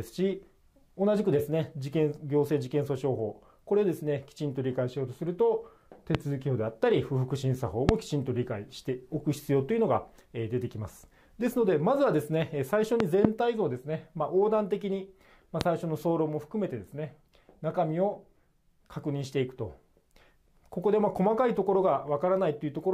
すし、同じくですね、事件、行政事件訴訟法、これをですね、きちんと理解しようとすると、手続き法であったり、不服審査法もきちんと理解しておく必要というのが出てきます。ですので、まずはですね、最初に全体像ですね、まあ、横断的に、まあ、最初の総論も含めてですね、中身を確認していくとここでま細かいところがわからないというところ